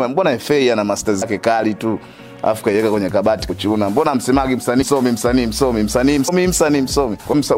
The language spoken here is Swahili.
mbona FA ana masters yake kali tu afu kaiweka kwenye kabati kauchuna. Mbona msemagi msanii msomi, msanii msomi, msanii msomi, msanii msomi? Kwa hiyo